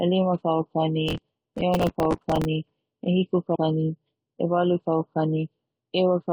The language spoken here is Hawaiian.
'elimakaukani, 'eonokaukani, 'ehikukaukani, 'ewalukaukani,